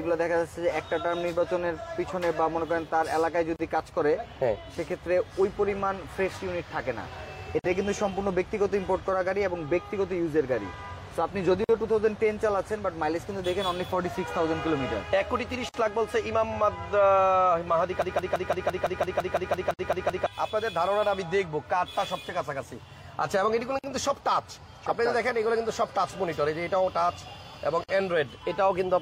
গাড়িগুলো দেখা যাচ্ছে যে একটা টার্ম নির্বাচনের পিছনে বা মনে করেন তার এলাকায় যদি কাজ করে হ্যাঁ। সেক্ষেত্রে ওই পরিমাণ ফ্রেশ ইউনিট থাকে না এটা কিন্তু সম্পূর্ণ ব্যক্তিগত ইম্পোর্ট করা গাড়ি এবং ব্যক্তিগত ইউজের গাড়ি সো আপনি যদিও টু থাউজেন্ড টেন চালাচ্ছেন বাট মাইলেজ কিন্তু দেখেন only forty six thousand kilometre এক কোটি তিরিশ লাখ বলছে ইমাম মাহাদি আপনাদের ধারণাটা আমি দেখবো কারটা সবচেয়ে কাছাকাছি আচ্ছা এবং এটিগুলো কিন্তু সব টাচ আপনি দেখেন এগুলো কিন্তু সব টাচ মনিটর এই যে এটাও টাচ এবং অ্যান্ড্রয়েড এটাও কিন্তু